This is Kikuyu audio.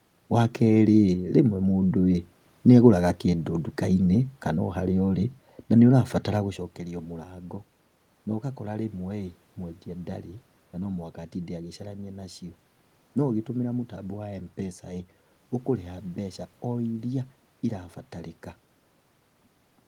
Wa kerĩ rĩ, rĩmwe mũndũ ĩ, nĩagũraga kĩndũ ndũka-inĩ kana ona harĩa ũrĩ, na nĩũrabatara gũcokerio mũrango, na ũgakora rĩmweĩ mwendia ndarĩ, no mũhaka agũtinda agĩcarania nacioĩ, no ũkĩhũthĩra mũtambo wa mpesarĩ, ũkũrĩha mbeca o irĩa, irabatarĩka.